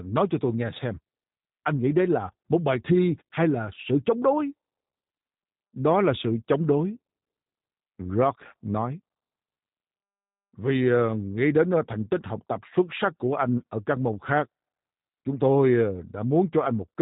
nói cho tôi nghe xem anh nghĩ đây là một bài thi hay là sự chống đối đó là sự chống đối rock nói vì uh, nghĩ đến uh, thành tích học tập xuất sắc của anh ở các môn khác chúng tôi uh, đã muốn cho anh một